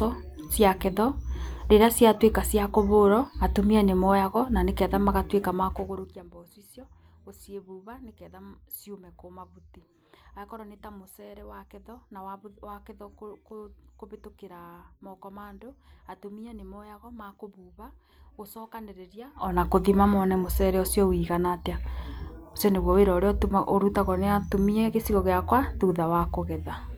ciangethwo rĩria ciatuĩka ciakũbũrwo atumia nĩ moyagwo na nĩ ketha magatuĩa makũgũrũkia mboco icio gũcibuba na nĩgetha ciume kũ mabuti. Akorwo nĩ ta mũcere wakethwo na wa wakethwo kũbĩtũkĩra moko ma andũ atumia nĩ moyagwo makũbuba, gũcokanĩrĩria ona kũthima mone mũcere ũcio wigana atĩa. Ũcio nĩguo wĩra ũrĩa ũrutagwo nĩ atumia agĩcigo gĩakwa thutha wa kũgetha.